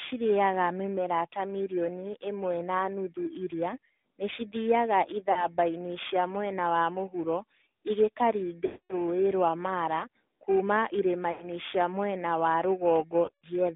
cirĩĩaga mĩmera ta mirioni ĩmwe na nuthu iria , nĩ cithiaga ithamba-inĩ cia mwena wa mũhuro, igĩkaringa Rũũĩ rwa Mara, kuuma irĩma-inĩ cia mwena wa rũgongo igĩetha